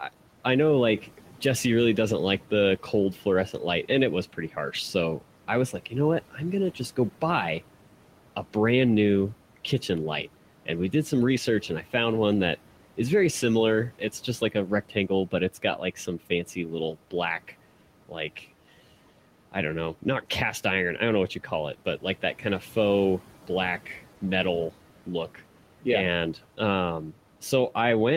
I know like Jesse really doesn't like the cold fluorescent light, and it was pretty harsh. So I was like, you know what? I'm gonna just go buy a brand new kitchen light. And we did some research, and I found one that is very similar. It's just like a rectangle, but it's got like some fancy little black, like I don't know, not cast iron. I don't know what you call it, but like that kind of faux black metal look. Yeah. And um, so I went